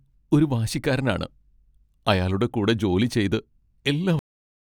ഒരു വാശിക്കാരനാണ്, അയാളുടെ കൂടെ ജോലി ചെയ്ത് എല്ലാവർക്കും